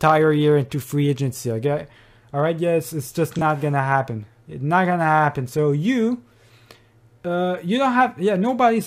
entire year into free agency, okay? All right, yes, it's just not going to happen. It's not going to happen. So you, uh, you don't have, yeah, nobody's